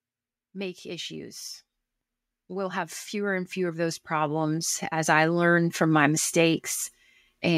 make issues we'll have fewer and fewer of those problems as i learn from my mistakes